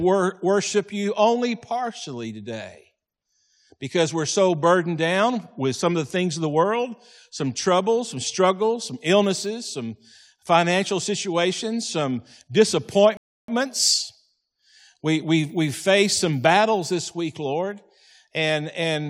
wor- worshiped you only partially today because we're so burdened down with some of the things of the world, some troubles, some struggles, some illnesses, some financial situations, some disappointments. We, we, we faced some battles this week, Lord, and, and